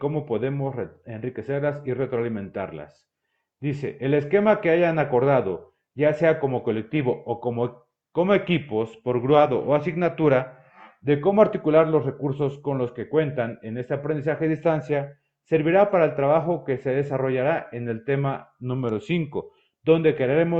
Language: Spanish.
cómo podemos enriquecerlas y retroalimentarlas. Dice, el esquema que hayan acordado, ya sea como colectivo o como, como equipos, por grado o asignatura, de cómo articular los recursos con los que cuentan en este aprendizaje a distancia, servirá para el trabajo que se desarrollará en el tema número 5, donde queremos